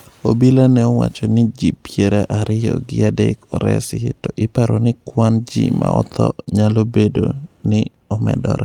Obila ne owacho ni ji piero ariyo gi adek oresi, to iparo ni kwan ji ma otho 'nyalo" bedo ni omedore.